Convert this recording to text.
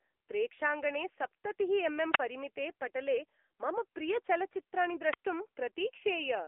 प्रेक्षाङ्गणे सप्ततिः M M परिमिते पटले मम प्रियचलच्चित्राणि द्रष्टुं प्रतीक्षेय।